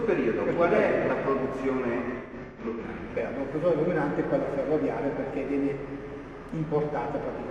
periodo questo qual è, è la produzione dominante? Beh, la produzione dominante è quella ferroviaria perché viene importata praticamente